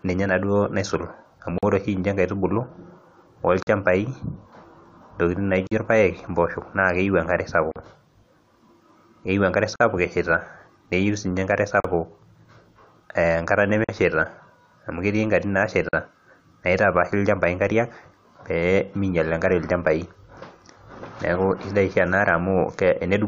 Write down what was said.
ninye duo oshi naisul amu ore oshi ninje nkaitubulu ilchambai naijio irpaek mboshok naa keyieu enkare sapuk eshaita neyieu sii enkare sapuk enkata nemeshaita amu ketii nkatitin nashaita naitapashii nkariak ilchambai pee minyial enkare ilchambai neeku kaisidai enare amu enedupoto